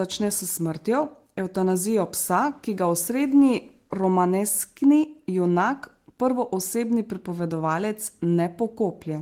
začne s smrtjo, evtanazijo psa, ki ga osrednji romaneskni junak, prvoosebni pripovedovalec, ne pokoplje.